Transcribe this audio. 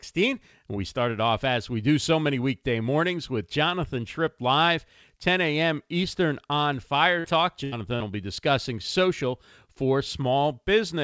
we started off as we do so many weekday mornings with Jonathan Tripp Live, 10 a.m. Eastern on Fire Talk. Jonathan will be discussing social for small business.